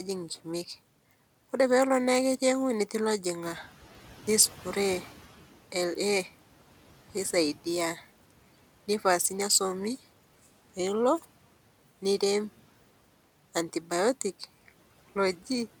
inkimek oree peloo eweji natii ilojong'ak neispurei LA neisaidia. neifaa sininye swami nirem antibiotic oji